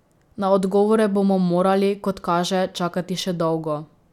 Na odgovore bomo morali, kot kaže, čakati še dolgo.